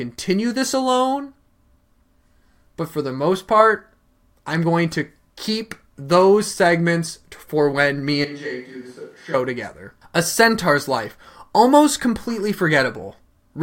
continue this alone. But for the most part, I'm going to keep those segments for when me and Jake do the show together. A Centaur's Life. Almost completely forgettable.